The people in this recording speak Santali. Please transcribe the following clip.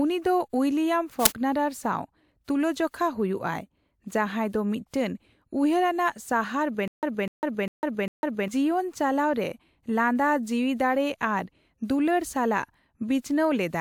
ᱩᱱᱤ ᱫᱚ ᱩᱭᱞᱤᱭᱟᱢ ᱯᱷᱚᱠᱱᱟᱨᱟᱨ ᱥᱟᱣ ᱛᱩᱞᱟᱹᱡᱚᱠᱷᱟ ᱦᱚᱭᱩᱜ ᱟᱭ, ᱡᱟᱦᱟᱭ ᱫᱚ ᱢᱤᱫᱴᱟᱝ ᱩᱭᱦᱟᱨᱟᱱᱟᱜ ᱥᱟᱦᱟᱨ ᱵᱮᱱᱟᱣ ᱡᱤᱭᱚᱱ ᱪᱟᱞᱟᱣ ᱨᱮ ᱞᱟᱸᱫᱟ ᱡᱤᱣᱤᱫᱟᱲᱮ ᱟᱨ ᱫᱩᱞᱟᱹᱲ ᱥᱟᱞᱟᱜ ᱵᱤᱪᱱᱟᱣ ᱞᱮᱫᱟᱭ